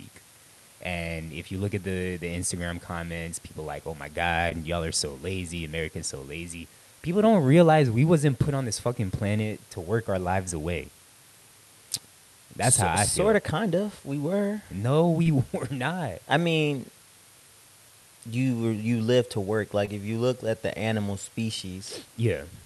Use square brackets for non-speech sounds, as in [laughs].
week. And if you look at the the Instagram comments, people like, "Oh my God, y'all are so lazy. Americans so lazy." people don't realize we wasn't put on this fucking planet to work our lives away. That's so, how I feel. Sort of, kind of. We were. No, we [laughs] were not. I mean, you you live to work. Like if you look at the animal species, yeah,